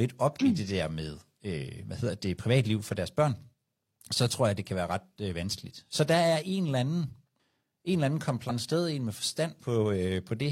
lidt op i mm. det der med, øh, hvad hedder det, privatliv for deres børn så tror jeg, det kan være ret øh, vanskeligt. Så der er en eller anden en eller anden andet sted, en med forstand på, øh, på det